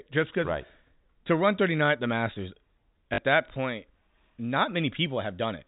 Just because right. to run 39 at the Masters, at that point, not many people have done it.